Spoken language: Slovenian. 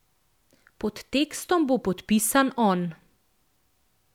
Pod tekstom bo podpisan on.